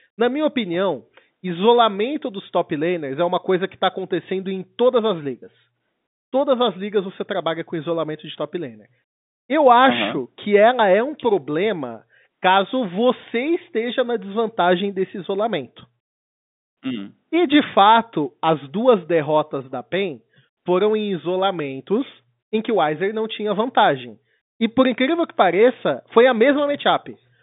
na minha opinião, isolamento dos top laners é uma coisa que está acontecendo em todas as ligas todas as ligas você trabalha com isolamento de top laner. Eu acho uhum. que ela é um problema caso você esteja na desvantagem desse isolamento. Uhum. E de fato, as duas derrotas da PEN foram em isolamentos em que o Weiser não tinha vantagem. E por incrível que pareça, foi a mesma matchup.